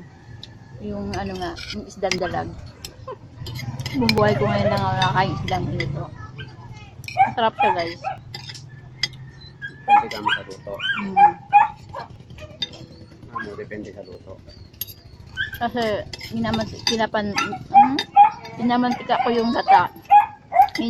yung ano nga, yung isdang dalag. Bumbuhay ko ngayon lang ako kain isdang dito. Masarap siya guys. Depende ka makaluto. Mm. Amo, ah, depende sa luto. Kasi minaman, pinapan, hmm? pinamantika ko yung gata. Yun